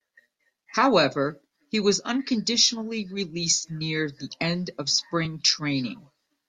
However, he was unconditionally released near the end of spring training.